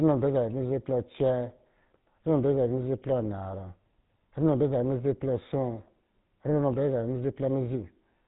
runo abɛɛ ɔsɔ̄ zabɛ mizi plɔ acɛɛ, runo abɛɛ ɔsɔ̄ zabɛ mizi plɔ anarɔ, runo abɛɛ ɔsɔ̄ zabɛ mizi plɔ asoo, runo abɛɛ ɔsɔ̄ zabɛ mizi plɔ mizi,